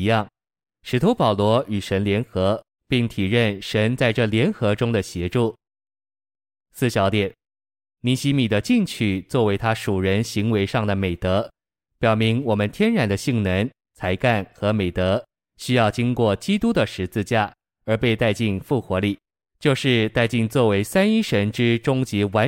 样，使徒保罗与神联合，并体认神在这联合中的协助。四小点，尼西米的进取作为他属人行为上的美德，表明我们天然的性能。才干和美德需要经过基督的十字架而被带进复活里，就是带进作为三一神之终极完